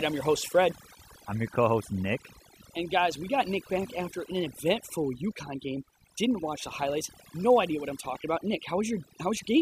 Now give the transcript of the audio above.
I'm your host, Fred. I'm your co-host, Nick. And guys, we got Nick back after an eventful UConn game didn't watch the highlights, no idea what I'm talking about. Nick, how was your how was your game,